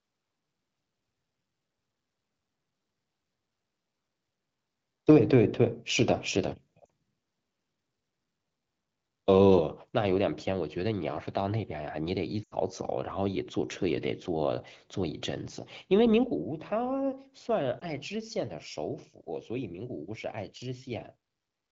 对对对，是的，是的。哦，那有点偏，我觉得你要是到那边呀，你得一早走，然后也坐车也得坐坐一阵子，因为名古屋它算爱知县的首府，所以名古屋是爱知县。